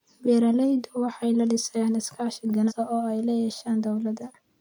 Beeraleydu waxay la dhisayaan iskaashi ganacsi oo ay la yeeshaan dawladda.